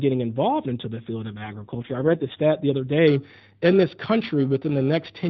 getting involved into the field of agriculture? I read the stat the other day. In this country, within the next ten